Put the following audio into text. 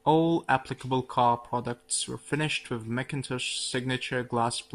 All applicable car products were finished with McIntosh's signature glass